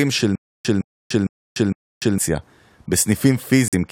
של האפליקציה בסניפים פיזיים, כי